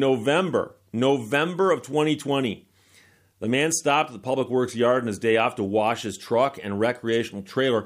November, November of 2020. The man stopped at the public works yard on his day off to wash his truck and recreational trailer